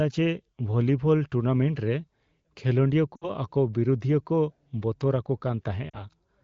ᱡᱮ volleyball tournament ᱨᱮ ᱠᱷᱮᱞᱚᱰᱤᱭᱟᱹ ᱟᱠᱚ ᱵᱤᱨᱩᱫᱷᱤᱭᱟᱹ ᱠᱚ ᱵᱚᱛᱚᱨ ᱟᱠᱚ ᱠᱟᱱ ᱛᱟᱦᱮᱸᱜᱼᱟ